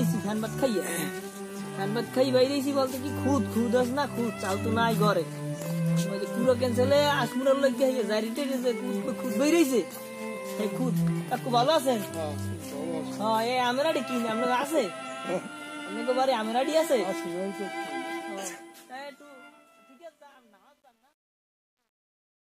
ধান ভাত খাইয়া ধান ভাত খাই বাইরেছি বলতে কি খুদ খুদ আস না খুদ চাল তো নাই ঘরে পুরো ক্যান্সেলে আসমুরের লোক যে খুদ বেরিয়েছে সেই খুদ ভালো হ্যাঁ, হ্যাঁ, আছে হ্যাঁ আমরা কি আমরা আছে আচ্ছা এখন